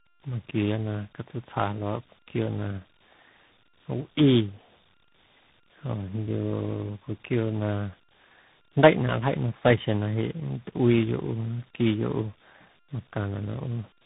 manquiuuya na catsuutsja luaaꞌ cwii quiooꞌ na wꞌii joꞌjndyu luaaꞌ cwii quiooꞌ na jndeiꞌnaꞌ nljeiꞌ nasei xeⁿ na jeꞌ nntꞌuiiyoꞌ ꞌu, nlquiiyoꞌ ꞌu macaⁿnaꞌ na ꞌu